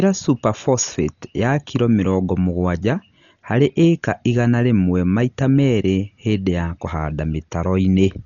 superphosphate ya kiro mĩrongo mũgwanja harĩ ĩka igana rĩmwe maita merĩ hĩndĩ wa kũhanda mĩtaro-inĩ